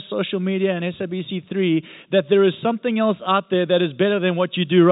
social media, and SABC3 that there is something else out there that is better than what you do